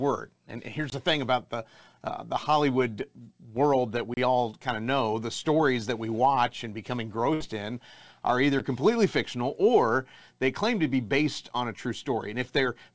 Word. And here's the thing about the, uh, the Hollywood world that we all kind of know the stories that we watch and become engrossed in are either completely fictional or they claim to be based on a true story. And if they're